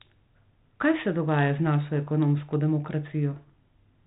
Kaj se dogaja z našo ekonomsko demokracijo?